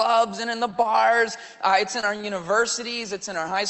clubs and in the bars, uh, it's in our universities, it's in our high